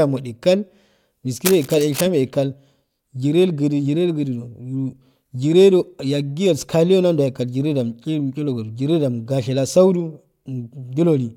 damo ehh yahey kkal miskire ya kkal enshamayea kkal jire ilgudu jire wlgudu dumo jire do yagi yayehg kal nandiya kkal jireda umohi uk chologodu jire da gomshila sah daw umdilodu